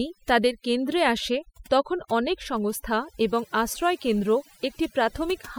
তাদের কেন্দ্রে আসে তখন অনেক সংস্থা এবং আশ্রয়কেন্দ্র একটি প্রাথমিক